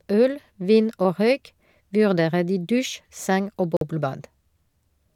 øl, vin og røyk vurderer de dusj, seng og boblebad.